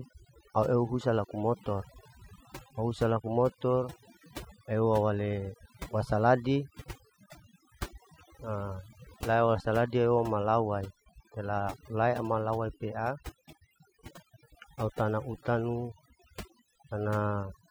eu husa laku motor eu husa laku motor euwawale wasaladi, lao wasaladi eoma lawwai tela lae emalawai pea, au tana utanu tana